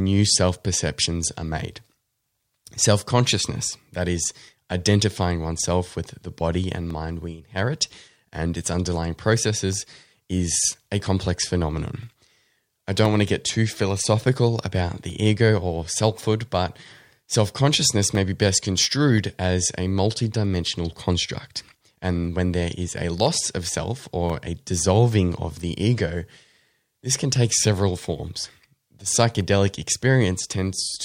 new self perceptions are made. Self consciousness, that is, identifying oneself with the body and mind we inherit and its underlying processes, is a complex phenomenon. I don't want to get too philosophical about the ego or selfhood, but self consciousness may be best construed as a multidimensional construct. And when there is a loss of self or a dissolving of the ego, this can take several forms. The psychedelic experience tends